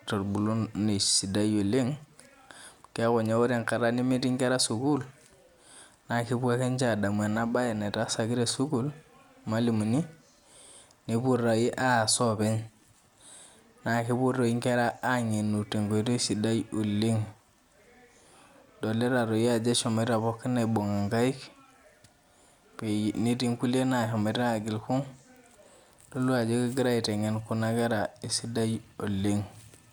torbulunyei sidai oleng, keku nye ore enkata nemetii nkera sukuul, nakepuo ake nche adamu enabae naitaasaki ninche tesukuul imalimuni, nepuo toi aas openy. Nakepuo toi nkera ang'enu tenkoitoi sidai oleng, dolita toi ajo eshomoita pookin aibung'a nkaik, netii nkulie nashomoita agil kung', kitodolu ajo kegirai aiteng'en kuna kera esidai oleng.